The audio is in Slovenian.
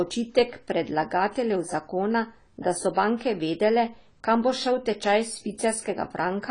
očitek predlagateljev zakona, da so banke vedele, kam bo šel tečaj švicarskega franka,